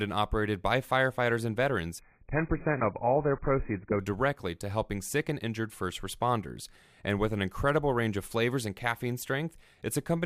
and operated by firefighters and veterans, 10% of all their proceeds go directly to helping sick and injured first responders. And with an incredible range of flavors and caffeine strength, it's a company